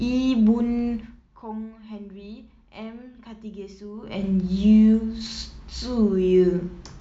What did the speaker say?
Ee Boon Kong Henry M Karthigesu and Yu Zhuye